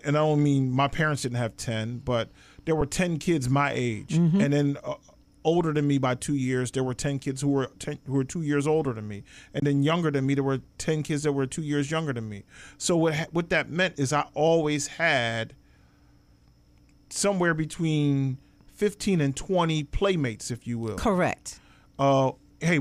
And I don't mean my parents didn't have ten, but there were ten kids my age, mm-hmm. and then uh, older than me by two years. There were ten kids who were 10, who were two years older than me, and then younger than me. There were ten kids that were two years younger than me. So what ha- what that meant is I always had somewhere between fifteen and twenty playmates, if you will. Correct. Uh, hey,